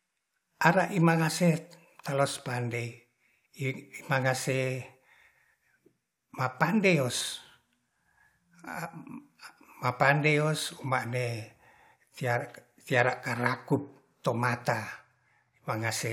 ara i mangase tolos pandei i mangase mapandeyos mapandeyos ma'ne tia-tiarakarakup to mata mangase